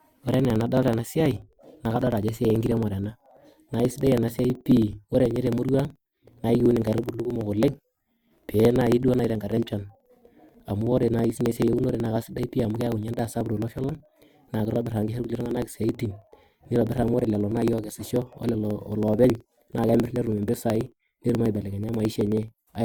Ore enaa nadolta enasiai, na kadolta ajo esiai enkiremore ena. Naisidai enasiai pi, ore nye temurua ang, na kiun inkaitubulu kumok oleng, pee nai duo nai tenkata enchan. Amu ore nai sinye esiai eunore na kasidai pi amu keeu nye endaa sapuk tolosho lang, na kitobir amu kisho irkulie tung'anak isiaitin, nitobir amu ore lelo nai okesisho olelo lopeny, na kemir netum impisai, netum aibelekenya maisha enye